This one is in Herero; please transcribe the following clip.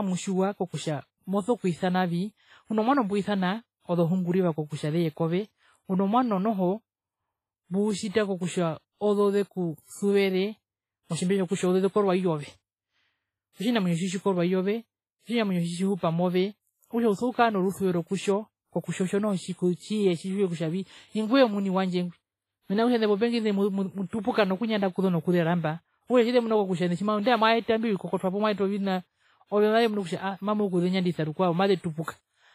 okwisana unomwano mbwisana ozohunguriva kokutja zeye kove uno mwano noho mbuutjita kokutja ozozekusuvere motjimbe tjokutja ozo zekorwa iyove otjinamwinyo tjikorwa iyove otjinamwinyo tjitjihupa move okutja ove uso kukara norusuvero kutjo kkokutja otjo noho tji tjiye tjitjiwe kutjavii ingwi eemuni wandje ngwi, mena rokutja ene popengi mutupuka okuriama kuzo nokuzeramba okutja otjizemununa kutja ene tjimwa nandae mwaeta imbio vikokotwa poo mwaeta ovina ozo mazemunu kutja mumuyekuzenyandisa rukwao mazetupuka